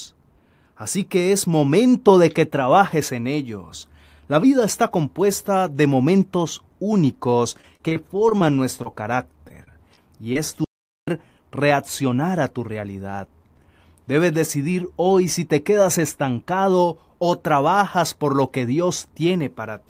Así que es momento de que trabajes en ellos. La vida está compuesta de momentos únicos que forman nuestro carácter y es tu reaccionar a tu realidad. Debes decidir hoy si te quedas estancado o trabajas por lo que Dios tiene para